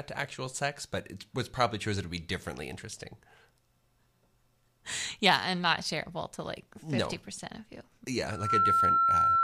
to actual sex, but it was probably true that it would be differently interesting. Yeah, and not shareable to like 50% no. of you. Yeah, like a different uh,